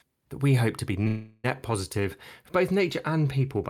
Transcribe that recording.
that we hope to be net positive for both nature and people by